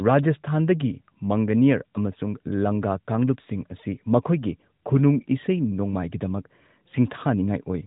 ꯔꯥꯖꯁꯊꯥꯟꯗꯒꯤ ꯃꯪꯒꯥꯅꯤꯌꯔ ꯑꯃꯁꯨꯡ ꯂꯪꯒꯥ ꯀꯥꯡꯂꯨꯞꯁꯤꯡ ꯑꯁꯤ ꯃꯈꯣꯏꯒꯤ ꯈꯨꯅꯨꯡ ꯏꯁꯩ ꯅꯣꯡꯃꯥꯏꯒꯤꯗꯃꯛ ꯁꯤꯡꯊꯥꯅꯤꯡꯉꯥꯏ ꯑꯣꯏ꯫